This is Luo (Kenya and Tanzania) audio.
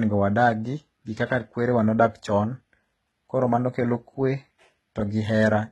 onego wadagi gi kaka kwere wa nodak chon. Koro mano kelo kwe to gi hera